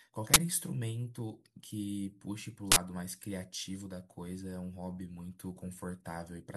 Qualquer instrumento que puxe pro lado mais criativo da coisa é um hobby muito confortável e